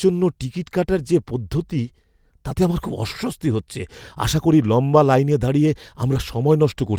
জন্য টিকিট কাটার যে পদ্ধতি তাতে আমার খুব অস্বস্তি হচ্ছে, আশা করি লম্বা লাইনে দাঁড়িয়ে আমরা সময় নষ্ট